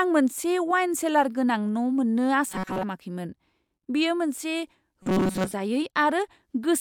आं मोनसे wine cellar गोनां न' मोन्नो आसा खालामाखैमोन, बेयो मोनसे रुजुजायै आरो